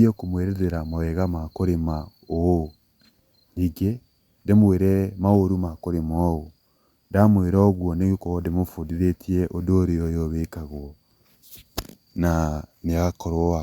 kũmwerethera mawega ma kũrĩma ũũ, ningĩ ndĩmwĩre maũru ma kũrĩma ũũ, ndamũĩra ũguo nĩngũkorwo ndĩmũbundithĩtie ũndũ ũrĩa ũyũ wĩkagwo na nĩagakorwo wa